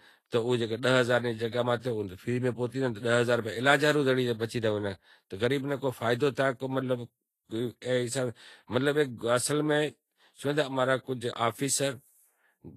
تو او داہ ہزار روپیا ئلاج ہاروں بچی زائیں۔ تو غریب ناں کو فائدو تھے تو اے حساب میں اماں را کجھ آفیسراں